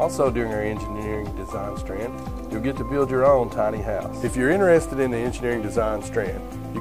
Also during our engineering design strand, you'll get to build your own tiny house. If you're interested in the engineering design strand, you